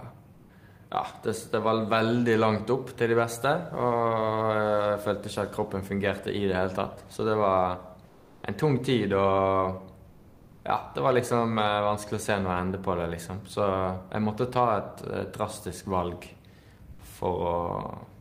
ja, det, det, var veldig langt opp til de beste. Og jeg eh, følte ikke at kroppen fungerte i det hele tatt. Så det var en tung tid. og ja, det var liksom eh, vanskelig å se noe ende på det, liksom. Så jeg måtte ta et, et eh, drastisk valg for å